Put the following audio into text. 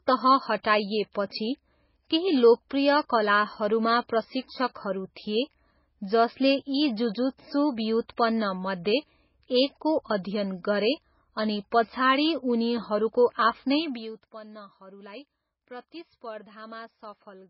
तह हटाइएपछि, केही लोकप्रिय कलाहरूमा प्रशिक्षकहरू थिए जसले यी जुजुत्सु व्युत्पन्नमध्ये एकको अध्ययन गरे अनि पछाडि उनीहरूको आफ्नै व्युत्पन्नहरूलाई प्रतिस्पर्धामा सफल